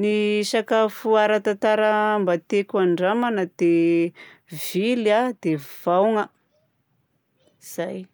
Ny sakafo ara-tantara mba tiako handramana dia vily a, dia vaogna. Zay!